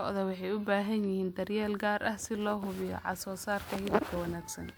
lo'da waxay u baahan yihiin daryeel gaar ah si loo hubiyo soosaarka hilibka wanaagsan.